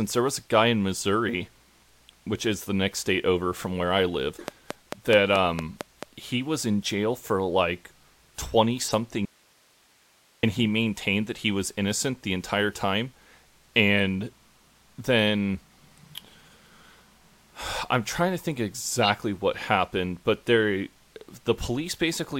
there was a guy in Missouri, which is the next state over from where I live, that um, he was in jail for like 20 something and he maintained that he was innocent the entire time. And then I'm trying to think exactly what happened, but there the police basically